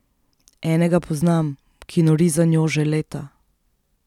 Enega poznam, ki nori za njo že leta.